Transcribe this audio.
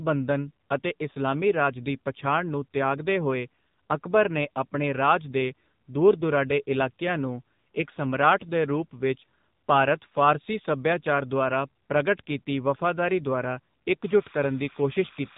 ਬੰਧਨ ਅਤੇ ਇਸਲਾਮੀ ਰਾਜ ਦੀ ਪਛਾਣ ਨੂੰ ਤਿਆਗਦੇ ਹੋਏ, ਅਕਬਰ ਨੇ ਆਪਣੇ ਰਾਜ ਦੇ ਦੂਰ ਦੁਰਾਡੇ ਇਲਾਕਿਆਂ ਨੂੰ ਇੱਕ ਸਮਰਾਟ ਦੇ ਰੂਪ ਵਿੱਚ ਭਾਰਤ ਫ਼ਾਰਸੀ ਸੱਭਿਆਚਾਰ ਦੁਆਰਾ ਪ੍ਰਗਟ ਕੀਤੀ ਵਫ਼ਾਦਾਰੀ ਦੁਆਰਾ ਇਕਜੁੱਟ ਕਰਨ ਦੀ ਕੋਸ਼ਿਸ਼ ਕੀਤੀ।